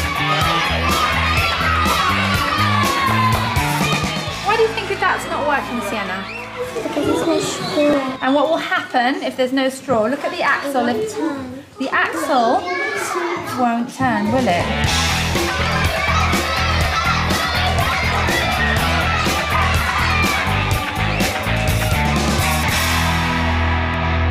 And what will happen if there's no straw? Look at the axle. the axle won't turn, will it?